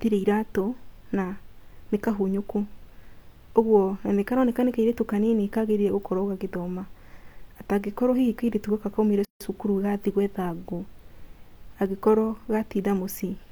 gatirĩ iratũ na nĩ kahunyũku, ũguo na nĩ karoneka nĩ kairĩtu kanini kagĩrĩirwo gũkorwo gagĩthoma, atangĩkorwo hihi kairĩtu gaka kaumire thukuru gathi gwetha ngũ, angĩkorwo gatinda mũciĩ,